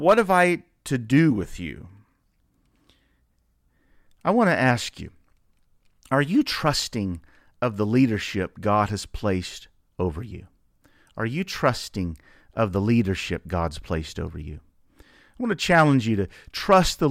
what have I to do with you? I want to ask you, are you trusting of the leadership God has placed over you? Are you trusting of the leadership God's placed over you? I want to challenge you to trust the